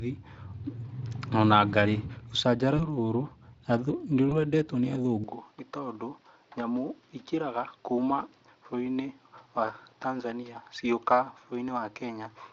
ona ngarĩ, rũcanjara rũrũ nĩ rwendetwo nĩ athũngũ nĩ tondũ nyamũ ikĩraga kuuma bũrũri-inĩ wa Tanzania cigĩũka bũrũri-inĩ wa Kenya,